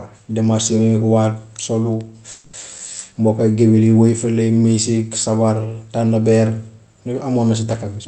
démarche nuyuwaat solu, mbokka yu géwél yi woy fële music, sabar, tànnbeer yooyu amoon na si takk bi. So